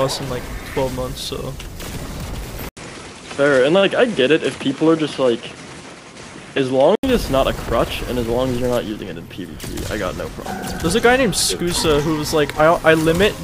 Goss in like 12 months, so. Fair, and like, I get it if people are just like, as long as it's not a crutch, and as long as you're not using it in PvP, I got no problem. There's a guy named Skusa who was like, I, I limit